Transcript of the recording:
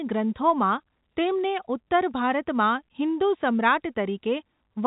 ગ્રંથોમાં, તેમને ઉત્તર ભારતમાં હિંદુ સમ્રાટ તરીકે